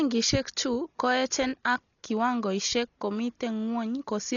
Rangishek chu koechen ak kiwangoishek komite ngwony kosir